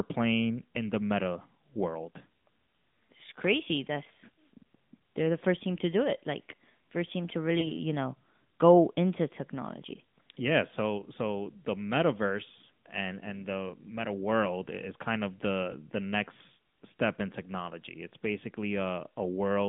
playing in the meta world. It's crazy. That's they're the first team to do it. Like, first team to really, you know, go into technology. Yeah. So so the metaverse and and the meta world is kind of the the next step in technology. It's basically a, a world